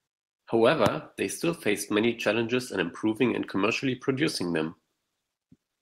However, they still faced many challenges in improving and commercially producing them.